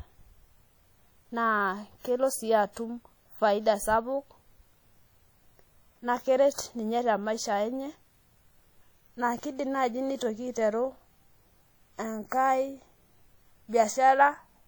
naa kelo sii atum faida sapuk, naa keret ninye te maisha enye, naa kidim naaji nitoki aiteru enkae biahsra,